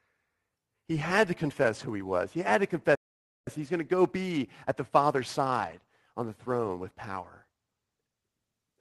He had to confess who he was. He had to confess he's going to go be at the Father's side on the throne with power. I prayed